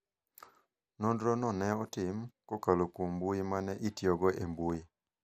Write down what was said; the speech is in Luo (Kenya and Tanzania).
Nonro no ne otim, kokalo kuom mbui ma ne itiyogo e mbui,